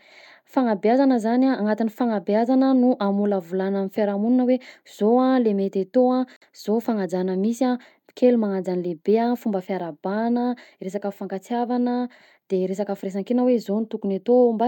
fanabeazana zany a, agnatin'ny fanabeazana no hamolavolana ny fiarahamonina hoe izao a le mety atao a, zao fagnajana misy a, kely magnaja ny lehibe a, fomba fiarahabana, resaka fifankatiavana de resaka firaisan-kina hoe zao no tokony atao mba